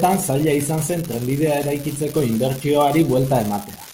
zaila izan zen trenbidea eraikitzeko inbertsioari buelta ematea.